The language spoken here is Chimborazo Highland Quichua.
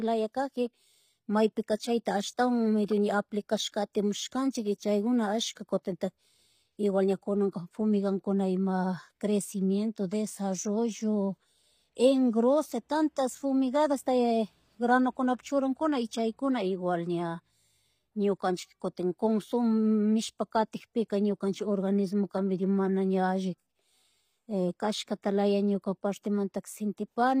kaji maypika chayta ashtawan medio ña aplikash katimushkanchik y chaykuna ashka kutintak igual ña kunanka fumingakuna ima crecimiento, desarrollo, engrose, tantas fumigadas granukunapi churankuna y chaykuna igual ña. Ñukanchik kutin consumishpa katik pika ñukanchik organismo medio mana ña alli cashkata laya, ñuka partemantaka sintipani